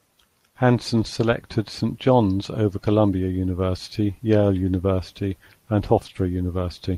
Hansen selected Saint John's over Columbia University, Yale University, and Hofstra University.